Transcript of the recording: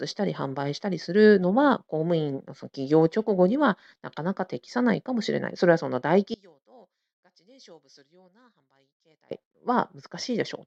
したり販売したりするのは公務員の企業直後にはなかなか適さないかもしれない。それはその大企業とガチで勝負するような販売形態は難しいでしょう